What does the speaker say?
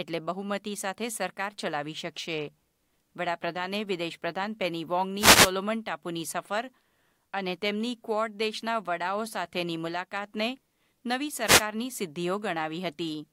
એટલે બહુમતી સાથે સરકાર ચલાવી શકશે વડાપ્રધાને વિદેશ પ્રધાન પેની વોંગની સોલોમન ટાપુની સફર અને તેમની ક્વોડ દેશના વડાઓ સાથેની મુલાકાતને નવી સરકારની સિદ્ધિઓ ગણાવી હતી